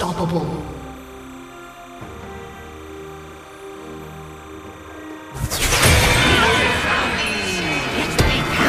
Unstoppable.